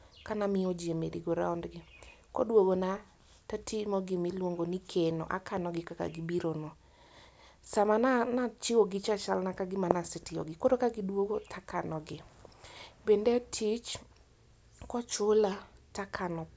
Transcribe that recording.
kanamiyoji e merry go round gi, koduogona tatimo gimiluongo ni keno, akano gi kaka gibirono. Sama nachiwogicha chalna kagima nasetiyogi koro kagidwogo takanogi. Bende tich kochula, takano